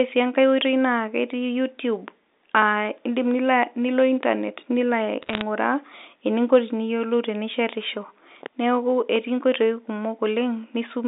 si enkae oitoi na keti you tube, aa indim nilo internet nilo aingura eningo teniyiolou tenishetisho, niaku eti nkoitoi kumok oleng nisumie